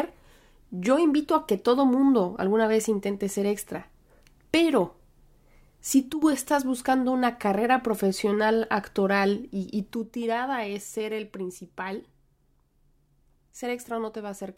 Yo invito a que todo mundo alguna vez intente ser extra. Pero si tú estás buscando una carrera profesional actoral y tu tirada es ser el principal, ser extra no te va a acercar